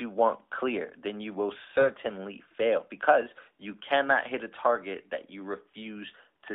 you want clear, then you will certainly fail because you cannot hit a target that you refuse to